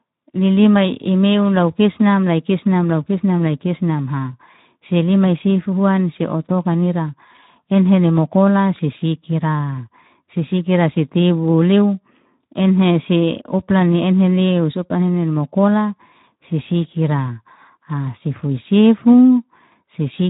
Li lima i meun, lau kisnam, nai kisnam lau kisnam nai kisnam ha, sei lima si huhuan si otaham ira, enhe ne mokola si sikira, si sisikira si tebu lew, enhe sei oplan en enhe lew, sopan enen mokola si sikira. si fuy sefu si siki